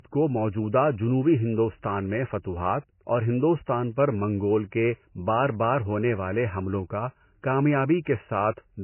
کو موجودہ جنوبی ہندوستان میں فتوحات اور ہندوستان پر منگول کے بار بار ہونے والے حملوں کا کامیابی کے ساتھ